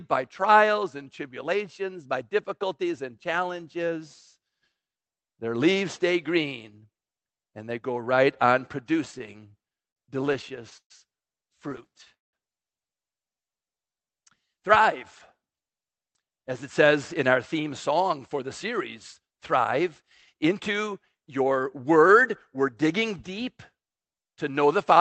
by trials and tribulations, by difficulties and challenges. Their leaves stay green and they go right on producing delicious fruit. Thrive as it says in our theme song for the series, Thrive, into your word. We're digging deep to know the